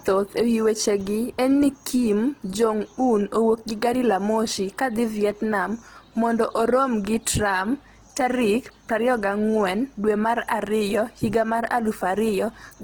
mathoth ewi weche gi en ni Kim Jong-un owuok gi gare la mwos kadhi Vietnam mondo oromo gi Trump tarik adek tarik 24 dwe mar ariyo higa mar 2019